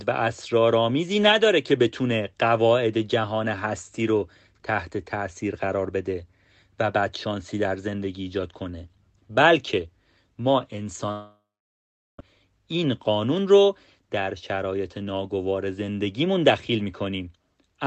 و اسرارآمیزی نداره که بتونه قواعد جهان هستی رو تحت تاثیر قرار بده و بدشانسی در زندگی ایجاد کنه بلکه ما انسان این قانون رو در شرایط ناگوار زندگیمون دخیل میکنیم